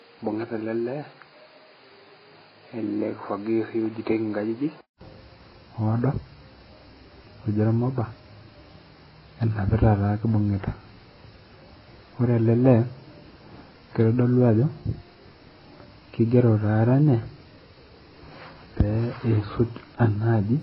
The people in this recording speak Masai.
Ibung'ita ele lee ele kifagio oshi ojitieki inkajijik oado oji ormopa enapita naa ake ibung'ita. Ore ele lee kitodolu ajo keigoro naa ninye peyie isuj ena aji,